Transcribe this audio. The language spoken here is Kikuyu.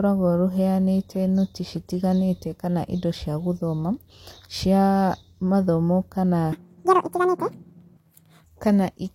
rũheanĩte note citiganĩte kana indo cia gũthoma cia mathomo kana ngero itiganĩte kana